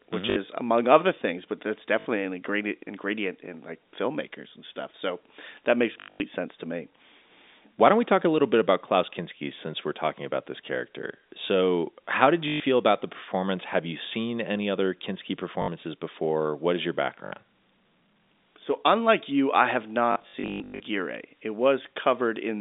which mm-hmm. is among other things, but that's definitely an ingredient, ingredient in like filmmakers and stuff. So that makes complete sense to me. Why don't we talk a little bit about Klaus Kinski since we're talking about this character? So, how did you feel about the performance? Have you seen any other Kinski performances before? What is your background? So, unlike you, I have not seen Aguirre. It was covered in